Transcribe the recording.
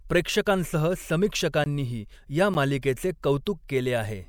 प्रेक्षकांसह समीक्षकांनीही या मालिकेचे कौतुक केले आहे.